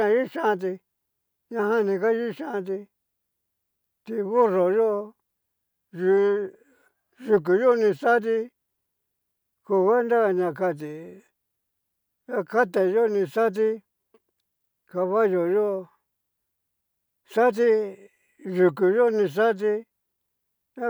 ñajanni kixanti najan ni ga kichanti ti burro yo yuku yo ni xati koga nragaña kati zacate yó ni xati caballo yó xati yuku yó ni xati ñaga